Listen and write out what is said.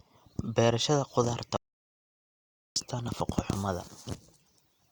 Beerashada khudaarta dhimista nafaqo-xumada.